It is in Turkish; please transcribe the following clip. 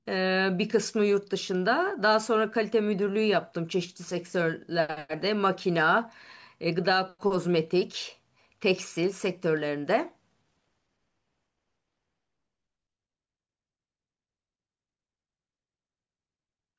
Ee, bir kısmı yurt dışında. Daha sonra kalite müdürlüğü yaptım çeşitli sektörlerde. Makina, e, gıda, kozmetik, tekstil sektörlerinde.